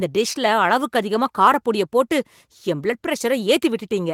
இந்த டிஷ்ல அளவுக்கதிகமா காரப்பொடியப் போட்டு என் பிளட் பிரஷர ஏத்தி விட்டுட்டீங்க.